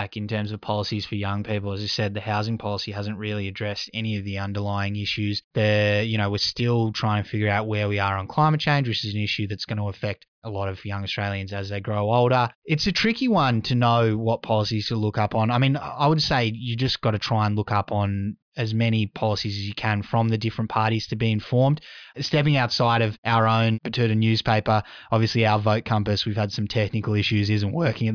like, in terms of policies for young people. As you said, the housing policy hasn't really addressed any of the underlying issues. There, you know, we're still trying to figure out where we are on climate change, which is an issue that's going to affect a lot of young Australians as they grow older. It's a tricky one to know what policies to look up on. I mean, I would say you just got to try and look up on as many policies as you can from the different parties to be informed. Stepping outside of our own Betoota newspaper, obviously our vote compass, we've had some technical issues, isn't working at